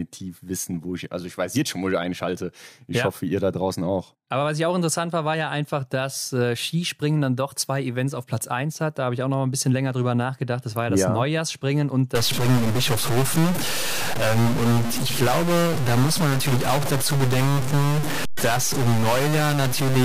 definitiv wissen, wo ich, also ich weiß jetzt schon, wo ich einschalte. Ich ja. hoffe, ihr da draußen auch. Aber was ich auch interessant war, war ja einfach, dass äh, Skispringen dann doch zwei Events auf Platz 1 hat. Da habe ich auch noch ein bisschen länger drüber nachgedacht. Das war ja das ja. Neujahrsspringen und das Springen in Bischofshofen. Ähm, und ich glaube, da muss man natürlich auch dazu bedenken, dass um Neujahr natürlich